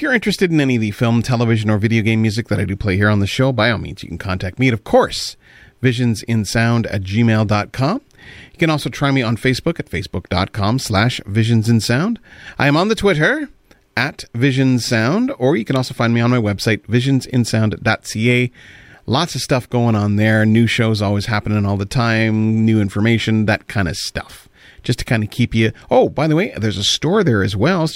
you're interested in any of the film, television, or video game music that I do play here on the show, by all means, you can contact me at, of course, visionsinsound at gmail.com. You can also try me on Facebook at facebook.com slash visionsinsound. I am on the Twitter at visionsound, or you can also find me on my website, visionsinsound.ca lots of stuff going on there. New shows always happening all the time, new information, that kind of stuff. Just to kind of keep you. Oh, by the way, there's a store there as well, so